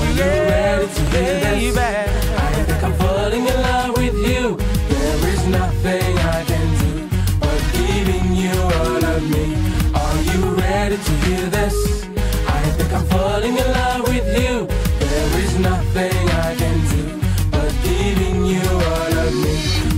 you ready to hear this? I think I'm falling in love with you There is nothing I can do But giving you all of me Are you ready to hear this?